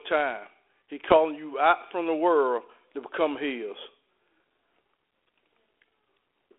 time. He calling you out from the world to become his.